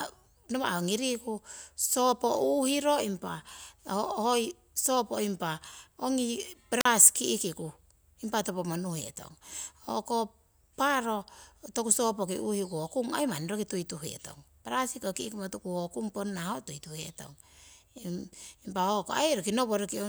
nawa' ongi riku sopo uuhiro impa ongi brush ki'kiku impa topomonuhetong, hoko paaro toku sopoki uuhiku ho kung ai manni roki tuituhetong, parasiki ki'kimo tuku ho kung ponna manni roki tuituhetong. Impa hoko ai roki noworoki